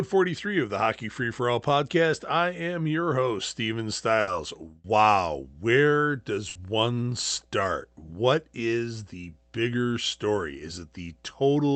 43 of the Hockey Free for All podcast. I am your host, Steven Stiles. Wow, where does one start? What is the bigger story? Is it the total